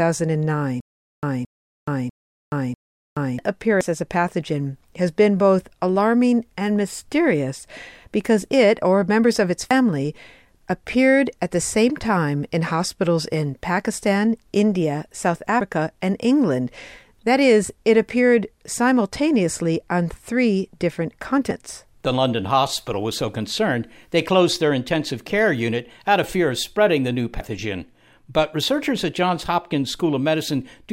2009, appearance as a pathogen has been both alarming and mysterious because it, or members of its family, appeared at the same time in hospitals in Pakistan, India, South Africa, and England. That is, it appeared simultaneously on three different continents. The London hospital was so concerned, they closed their intensive care unit out of fear of spreading the new pathogen. But researchers at Johns Hopkins School of Medicine do